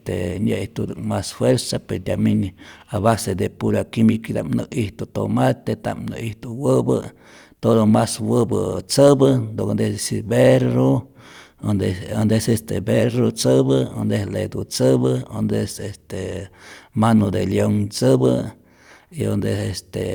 este nyä'ijtutäk mas juerza, pe tambien a base de pura quimiquita'p nä ijtu tomate nta'p nä ijtu wäpä, todo mas wäpä tzäpä, donde es si berru, onde es este berru tzäpä, donde es ledu tzäpä, onde es este manu de leon tzäpä' y onde es este